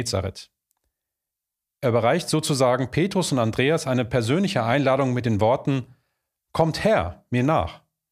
Genezareth. Er überreicht sozusagen Petrus und Andreas eine persönliche Einladung mit den Worten, Kommt her, mir nach.